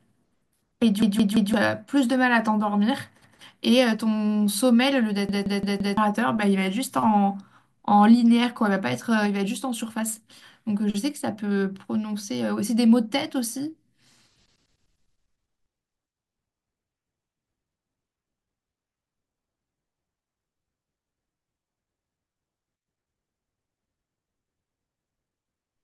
Et du coup, en fin de compte, tu as plus de mal à t'endormir. Et euh, ton sommeil, au lieu d'être vraiment réparateur, bah, il va être juste en, en linéaire, quoi. Il va pas être, euh, il va être juste en surface. Donc, euh, je sais que ça peut prononcer euh, aussi des maux de tête aussi.